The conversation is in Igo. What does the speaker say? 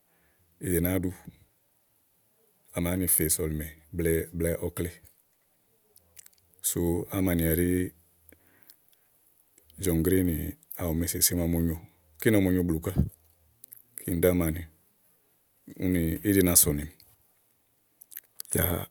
ì nàáa ɖu à màa nì fè sɔ̀lìmè blɛ̀ɛ ɔkle sú ámanì ɖí jɔ̀ŋgríì nì áwù màa o mo nyo kíni o mo nyo blù ká. kíni ɖí ámani úni íɖi na sɔ̀nìmì ká yá